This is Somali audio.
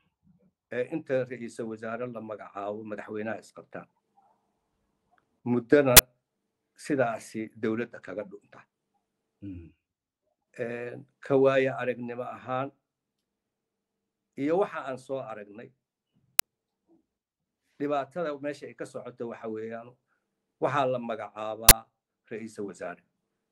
ee inta ra-iisal wasaare la magacaabo madaxweynaha isqabtaan muddona sidaasi dowladda kaga dhunta mhm ka waaya aragnimo ahaan iyo waxa aan soo aragnay dhibaatada meesha ay ka socoto waxa weeyaan waxaa la magacaabaa ra-iisal wasaare